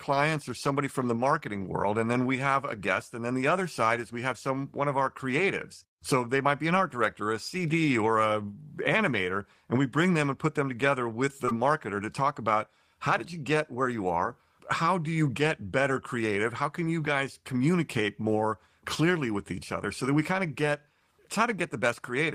clients or somebody from the marketing world, and then we have a guest, and then the other side is we have some one of our creatives. So they might be an art director, a CD, or a animator, and we bring them and put them together with the marketer to talk about how did you get where you are, how do you get better creative, how can you guys communicate more clearly with each other, so that we kind of get it's how to get the best creative.